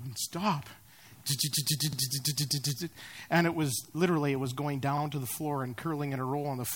wouldn't stop. And it was literally, it was going down to the floor and curling in a roll on the